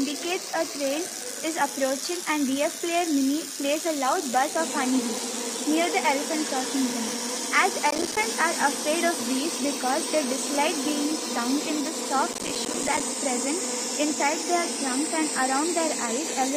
indicates a train is approaching and DF Player Mini plays a loud buzz of honeybees near the elephant crossing zone. As elephants are afraid of bees because they dislike being stung in the soft tissue that's present inside their trunk and around their eyes,